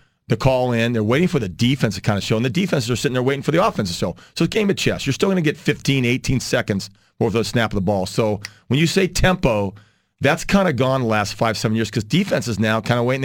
the call in. They're waiting for the defense to kind of show. And the defenses are sitting there waiting for the offense to show. So it's game of chess. You're still going to get 15, 18 seconds before the snap of the ball. So when you say tempo, that's kind of gone the last five, seven years because defense is now kind of waiting.